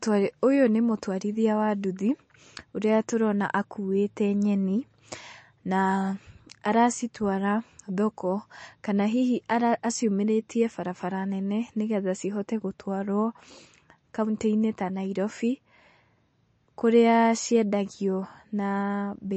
nĩmũtwarithia ũyũ nĩ mũtwarithia wa nduthi, ũrĩa tũrona akuĩte nyeni, na aracitwara thoko, kana hihi aciumĩrĩtie barabara nene nĩgetha cihote gũtwarwo kauntĩ-inĩ ta Nairobi, kũrĩa ciendagio na